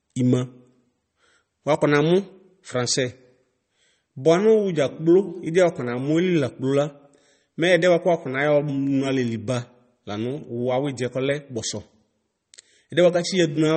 ima wakɔ namʋ fransɛ bʋa nʋ wʋdza kplo idiɛ wakɔ namʋɛli lakplo la mɛ ɛdiɛ wakɔ nayɔ nʋalɛli ba lanʋ wʋ awidiɛ kɔlɛ kpɔsɔ ɛdiɛ bʋakʋ atsi yadʋ